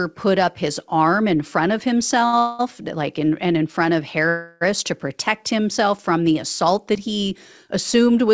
put up his arm in front of himself, like in, and in front of Harris to protect himself from the assault that he assumed was